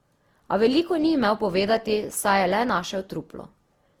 A veliko ni imel povedati, saj je le našel truplo.